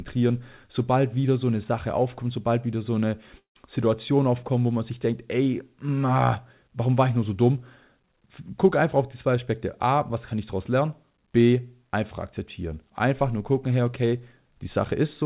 konzentrieren, sobald wieder so eine Sache aufkommt, sobald wieder so eine Situation aufkommt, wo man sich denkt, ey, warum war ich nur so dumm? guck einfach auf die zwei Aspekte. A, was kann ich daraus lernen? B, einfach akzeptieren. Einfach nur gucken, hey, okay, die Sache ist so,